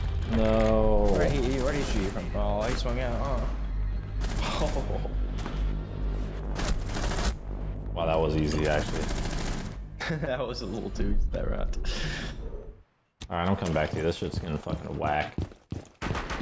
No. Where did he, where did he shoot you from? Oh, he swung out. Oh. oh. Wow, that was easy, actually. that was a little too that route. Alright, I'm coming back to you. This shit's gonna fucking whack.